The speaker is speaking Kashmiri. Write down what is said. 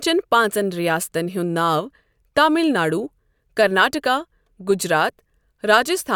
پانٛژَن رِیاستَن ہنٛد ناو تامِل ناڈو، کَرناٹکا، گُجرات، راجِستھان،